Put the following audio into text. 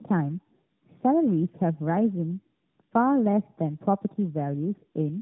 time salaries have risen far less than property values in